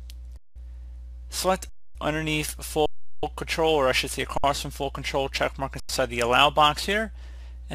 select underneath full control, or I should say across from full control, check mark inside the allow box here,